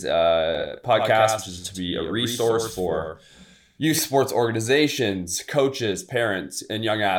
a podcast which is to be a resource for youth sports organizations, coaches, parents, and young